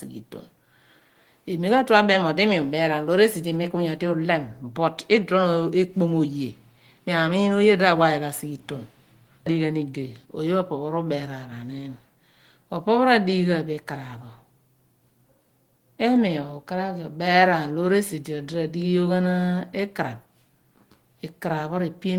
sighiton mi katue alogh you di dien loro sidi mikuyondi ulem kui ikraph re piami